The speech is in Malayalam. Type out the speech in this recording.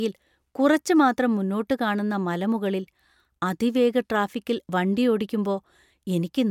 കുറച്ച് മാത്രം മുന്നോട്ടു കാണുന്ന മലമുകളിൽ അതിവേഗ ട്രാഫിക്കിൽ വണ്ടിയോടിക്കുമ്പോ എനിക്ക്